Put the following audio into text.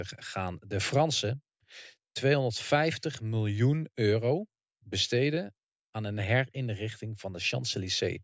gaan de Fransen 250 miljoen euro besteden aan een herinrichting van de Champs-Élysées